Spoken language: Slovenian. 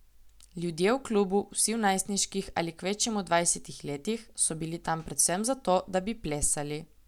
Ljudje v klubu, vsi v najstniških ali kvečjemu dvajsetih letih, so bili tam predvsem zato, da bi plesali.